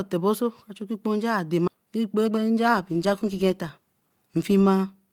tabeso achu ekpon-nja adema, gbengben nja ka meta nfiema,